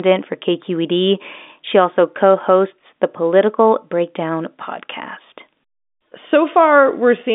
for KQED. She also co hosts the Political Breakdown podcast so far we're seeing